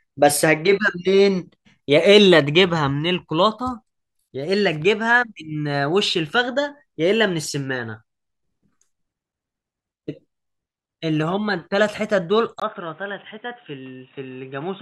بس هتجيبها منين؟ يا إلا تجيبها من الكولاطة يا الا تجيبها من وش الفخده يا الا من السمانه اللي هم الثلاث حتت دول اطرى ثلاث حتت في ال- في الجاموسه